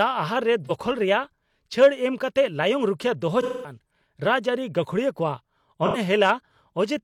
ᱫᱟᱜ ᱟᱦᱟᱨ ᱨᱮ ᱫᱚᱠᱷᱚᱞ ᱨᱮᱭᱟᱜ ᱪᱷᱟᱹᱲ ᱮᱢ ᱠᱟᱛᱮ ᱞᱟᱭᱚᱝ ᱨᱩᱠᱷᱤᱭᱟᱹ ᱫᱚᱦᱚ ᱨᱟᱡᱽᱟᱹᱨᱤ ᱜᱟᱹᱠᱷᱩᱲᱤᱭᱟᱹ ᱠᱚᱣᱟᱜ ᱚᱱᱦᱮᱞᱟ ᱚᱡᱮᱛᱮ